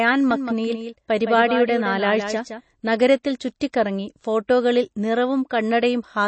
McNeil, പരിപാടിയുടെ നാലാഴ്‌ച, നഗരത്തിൽ ചുറ്റിക്കറങ്ങി, ഫോട്ടോകളിൽ നിറവും കണ്ണടയും